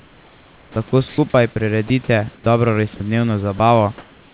Lahko skupaj priredite dobro rojstnodnevno zabavo.